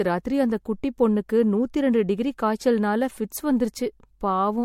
ராத்திரி அந்த குட்டிப் பொண்ணுக்கு நூத்தி ரெண்டு டிகிரி காய்ச்சல்னால ஃபிக்ஸ் வந்துருச்சு... பாவம்.